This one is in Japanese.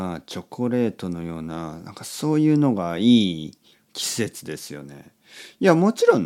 チョコレートのようななんかそういうのがいい季節ですよね。いやもちろん